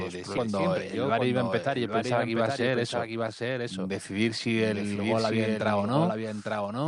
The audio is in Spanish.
problemas de, siempre. cuando el bar iba a empezar, yo pensaba que iba a ser eso, decidir si el gol había entrado o no,